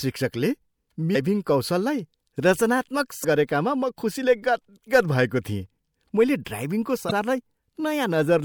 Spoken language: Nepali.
प्रशिक्षकले ड्राइभिङ कौशललाई रचनात्मक गरेकामा म खुसीले गदगद भएको थिएँ। मैले ड्राइभिङको संसारलाई नयाँ नजरले